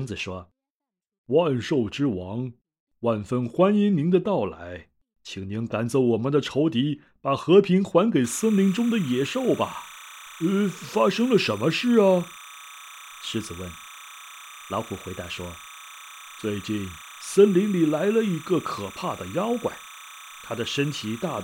子说：“万兽之王，万分欢迎您的到来，请您赶走我们的仇敌，把和平还给森林中的野兽吧。”“呃，发生了什么事啊？”狮子问。老虎回答说：“最近森林里来了一个可怕的妖怪。”它的身体大